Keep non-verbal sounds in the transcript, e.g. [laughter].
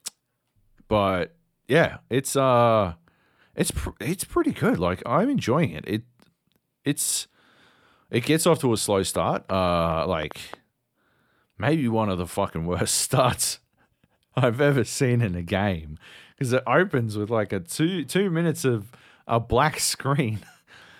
but yeah it's uh it's pr- it's pretty good like i'm enjoying it it it's it gets off to a slow start uh like maybe one of the fucking worst starts I've ever seen in a game because it opens with like a two two minutes of a black screen [laughs]